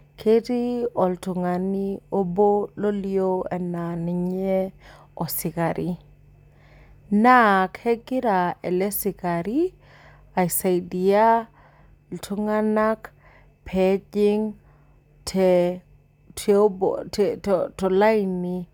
ketii oltungani obo olio enaa ninye osikari. Naa kegira ele sikarini aisaidia iltunganak pee ejing tolaini